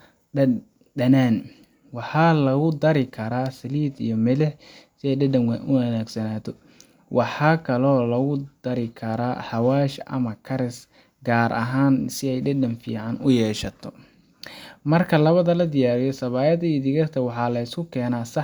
dhanaan. Waxaa lagu dari karaa saliid iyo milix si dhadhanka u wanaagsanaado. Waxaa kaloo lagu dari karaa xawaash ama karis gaar ah si ay dhadhan fiican u yeeshato. Marka labadaas la diyaariyo, sabaayadda iyo digirta waxaa la isugu keenaa